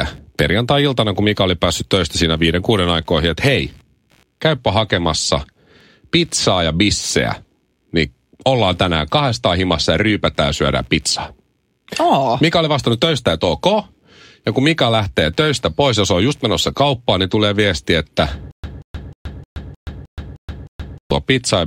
perjantai-iltana, kun Mika oli päässyt töistä siinä viiden kuuden aikoihin, että hei, käypä hakemassa pizzaa ja bisseä. Niin ollaan tänään kahdestaan himassa ja ryypätään ja syödään pizzaa. Oh. Mika oli vastannut töistä, että ok. Ja kun Mika lähtee töistä pois jos se on just menossa kauppaan, niin tulee viesti, että tuo pizzaa ja